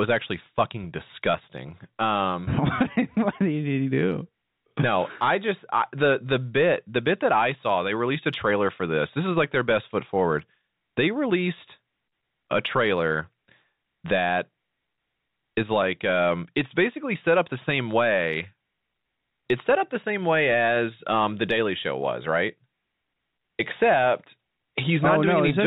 was actually fucking disgusting. Um, what did he do? no, I just I, the the bit the bit that I saw. They released a trailer for this. This is like their best foot forward. They released a trailer that is like um, it's basically set up the same way. It's set up the same way as um, the Daily Show was, right? Except He's not oh, doing no, any is jokes.